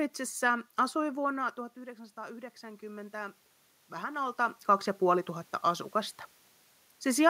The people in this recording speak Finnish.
Ridgeissä asui vuonna 1990 vähän alta 2500 asukasta. Se